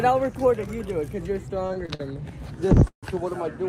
I'll record it. You do it because you're stronger than me. Just, so what am I doing?